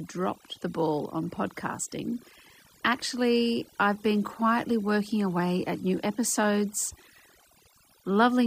dropped the ball on podcasting, actually, I've been quietly working away at new episodes, lovely